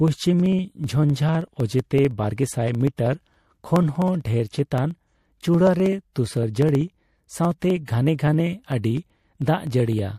ᱯᱩᱪᱷᱤᱢᱤ ᱡᱷᱧᱡᱟᱨ ᱚᱡᱮᱛᱮ ᱵᱟᱨᱜᱮᱥᱟᱭ ᱢᱤᱴᱟᱨ ᱠᱷᱚᱱᱦᱚᱸ ᱰᱷᱮᱨ ᱪᱮᱛᱟᱱ ᱪᱩᱲᱟᱹ ᱨᱮ ᱛᱩᱥᱟᱹᱨ ᱡᱟᱹᱲᱤ ᱥᱟᱣᱛᱮ ᱜᱷᱟᱱᱮ ᱜᱷᱟᱱᱮ ᱟᱹᱰᱤᱭ ᱫᱟᱜᱡᱟᱹᱲᱤᱭᱟ ᱾